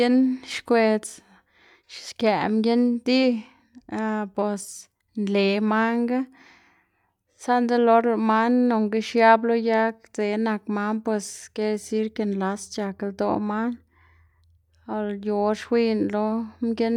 xkwedz xkëꞌ mginn di bos nle manga, saꞌnda lëꞌ or lëꞌ mna nonga xiab lo yag dzeꞌ nak man pues kiere desir ke nlas c̲h̲ak ldoꞌ man or lëꞌ yu or xwiyná lo mginn